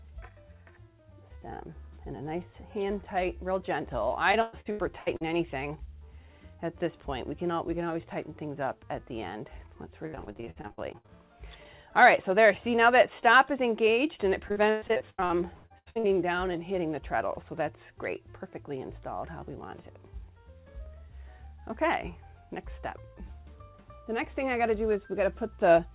them and a nice hand tight, real gentle. I don't super tighten anything at this point. We can, all, we can always tighten things up at the end once we're done with the assembly. All right, so there, see now that stop is engaged and it prevents it from swinging down and hitting the treadle. So that's great, perfectly installed how we want it. Okay, next step. The next thing I gotta do is we gotta put the